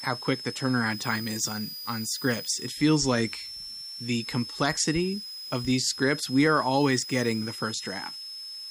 how quick the turnaround time is on on scripts it feels like the complexity of these scripts we are always getting the first draft